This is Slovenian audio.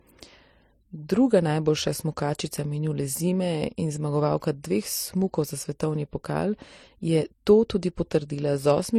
Druga najboljša smukačica minule zime in zmagovalka dveh smukov za svetovni pokal je to tudi potrdila z osmim